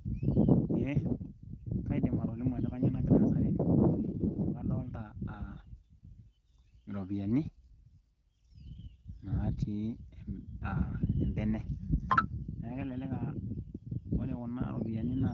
Eeh kaidim atolimu ajo kanyioo nagira aasa tene amu kadoolta aa iropiyiani naatii aaa a embene neeku kelelek aa ore kuna ropiyiani naa